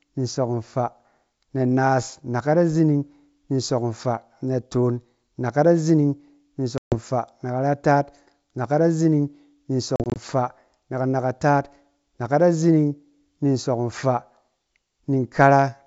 ni nsɔk nfaa na naas, anakat azining ni nsɔk nfaa na toon, anakat azining ni nsɔk nfaa na karataat, anakat azining ni nsɔk nfaa na kanakataat, anakat azining ni nsɔk nfaa ni nkara,